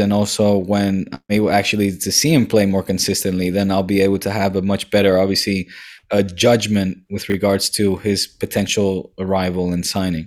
and also when I'm able actually to see him play more consistently, then I'll be able to have a much better, obviously, a judgment with regards to his potential arrival and signing,